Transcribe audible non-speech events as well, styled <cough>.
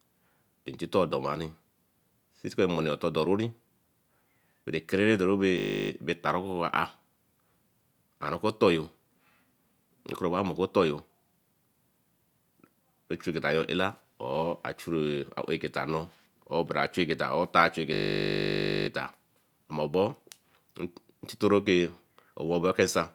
intito rab doman ini <hesitation> bay ekere bay taru baba atı oku-oteryo oba moor oku-otoryo ectiu-egeta yo aayla or achuru-egeta nor er bra chure egeta or otar-chu-epeta moor obor